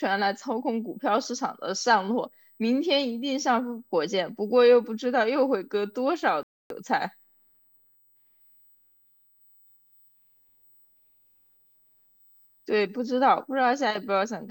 权来操控股票市场的上落。明天一定上升火箭，不过又不知道又会割多少韭菜。对，不知道，不知道下一步要想